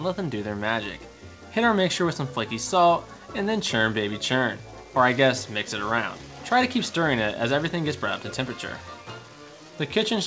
let them do their magic. Hit our mixture with some flaky salt, and then churn baby churn. Or I guess mix it around. Try to keep stirring it as everything gets brought up to temperature. The kitchen